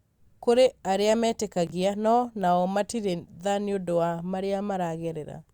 kũrĩ aria meĩtĩkagia no nao matire tha nĩũndũ wa maria maragerera.